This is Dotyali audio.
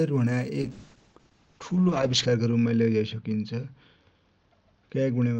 लाइ एक ठुलो बैज्ञानिक आबिस्कार का रुप माइ लिन सकिन्छ। क्या कि भनेपछा